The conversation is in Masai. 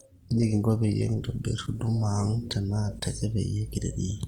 kaji kiko peyie kintobir huduma ang tenaa teke peyie kiret iyie